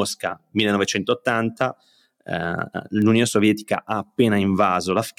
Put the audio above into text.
Mosca 1980, eh, l'Unione Sovietica ha appena invaso